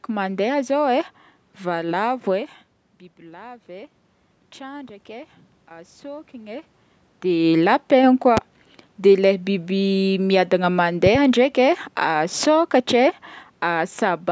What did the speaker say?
mandeha zao e: valavo e, bibilava e, trandraka e, sôkigny e, de lapin koa, de le biby miadagna mandeha ndraiky e: sôkatra e,